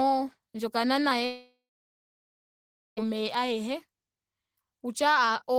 mondjakana naye ookume ke ayehe. kutya